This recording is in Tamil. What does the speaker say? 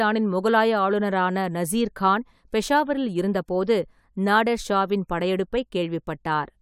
முகலாய ஆளுநரான நசீர் கான் பெஷாவரில் இருந்தபோது, நாடெர் ஷாவின் படையெடுப்பைக் கேள்விப்பட்டார்.